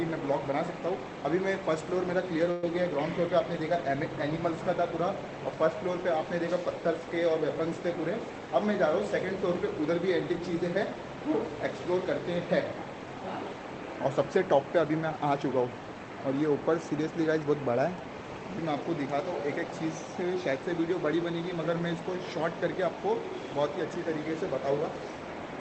मैं ब्लॉग बना सकता हूँ अभी मैं फर्स्ट फ्लोर मेरा क्लियर हो गया ग्राउंड फ्लोर पे आपने देखा एनिमल्स का था पूरा और फर्स्ट फ्लोर पे आपने देखा पत्थर्स के और वेपन्स थे पूरे अब मैं जा रहा हूँ सेकेंड फ्लोर पर उधर भी एंटिक चीज़ें हैं वो एक्सप्लोर करते हैं और सबसे टॉप पर अभी मैं आ चुका हूँ और ये ऊपर सीरियसली गाइज बहुत बड़ा है मैं आपको दिखाता हूँ एक एक चीज़ से शायद से वीडियो बड़ी बनेगी मगर मैं इसको शॉर्ट करके आपको बहुत ही अच्छी तरीके से बताऊँगा